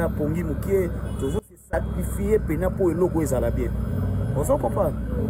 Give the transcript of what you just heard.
pongi mokie tozose sacrifie pena mpo eloko oyo ezala bien ozokomprendre